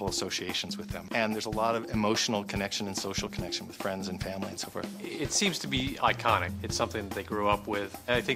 associations with them. And there's a lot of emotional connection and social connection with friends and family and so forth. It seems to be iconic. It's something that they grew up with. And I think